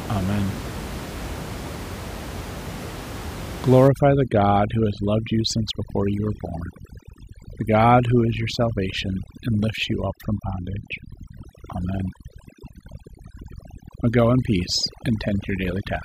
Amen. Glorify the God who has loved you since before you were born, the God who is your salvation and lifts you up from bondage. Amen go in peace and tend your daily